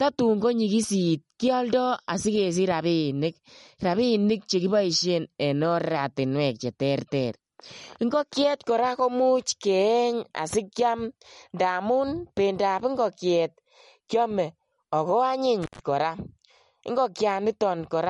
tatun konyikisit kioldoi asi kesich rabiinik, rabiinik che kiboisien en oratinwek che terter, ingokiet kora komuch keeny asikiam ndamun bendab ingokiet kiome ako anyiny kora, ingokianiton kora